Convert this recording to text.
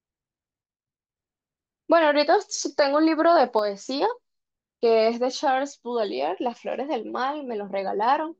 Bueno, ahorita s- tengo un libro de poesía que es de Charles Baudelaire, Las flores del mal, me los regalaron.